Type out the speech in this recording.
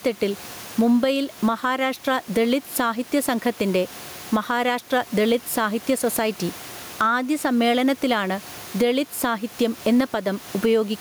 മുംബൈയിൽ മഹാരാഷ്ട്ര ദളിത് സാഹിത്യ സംഘത്തിൻ്റെ (മഹാരാഷ്ട്ര ദളിത് സാഹിത്യ സൊസൈറ്റി) ആദ്യ സമ്മേളനത്തിലാണ് 'ദളിത് സാഹിത്യം' എന്ന പദം ഉപയോഗിക്കുന്നത്.